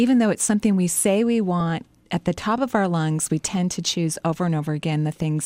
even though it's something we say we want, at the top of our lungs, we tend to choose over and over again the things